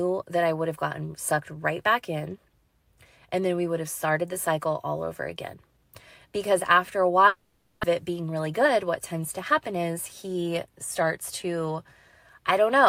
that I would have gotten sucked right back in and then we would have started the cycle all over again. Because after a while it being really good, what tends to happen is he starts to I don't